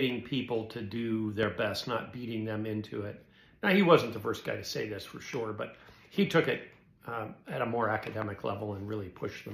getting people to do their best, not beating them into it. Now, he wasn't the first guy to say this for sure, but he took it uh, at a more academic level and really pushed the